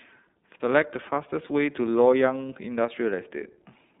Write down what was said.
select the fastest way to Loyang Industrial Estate